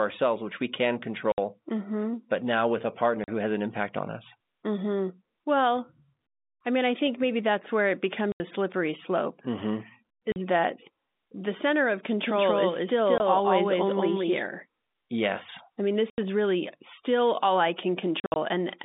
ourselves which we can control mm-hmm. but now with a partner who has an impact on us mm-hmm. well i mean i think maybe that's where it becomes a slippery slope mm-hmm. is that the center of control is still always only here yes i mean this is really still all i can control and